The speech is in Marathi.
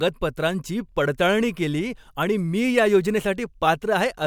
कागदपत्रांची पडताळणी केली आणि मी या योजनेसाठी पात्र आहे